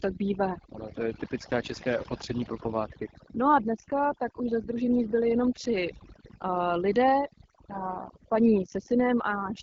tak bývá. Ano, to je typická české opatření pro památky. No a dneska tak už ze združení zbyly jenom tři uh, lidé, a paní se synem a ještě